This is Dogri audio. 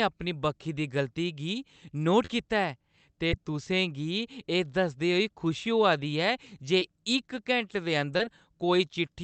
अपनी बक्खी दी गलती गी नोट कीता ऐ ते तुसें गी एह् दसदे होई खुशी होआ दी ऐ जे इक घैंटे दे अंदर कोई चिट्ठी